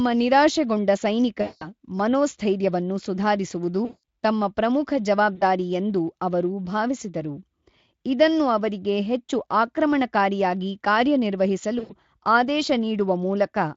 ನಿರಾಶೆಗೊಂಡ ಸೈನಿಕರ ಮನೋಸ್ಥೈರ್ಯವನ್ನು ಸುಧಾರಿಸುವುದು ತಮ್ಮ ಪ್ರಮುಖ ಜವಾಬ್ದಾರಿ ಎಂದು ಅವರು ಭಾವಿಸಿದರು, ಇದನ್ನು ಅವರಿಗೆ ಹೆಚ್ಚು ಆಕ್ರಮಣಕಾರಿಯಾಗಿ ಕಾರ್ಯನಿರ್ವಹಿಸಲು ಆದೇಶ ನೀಡುವ ಮೂಲಕ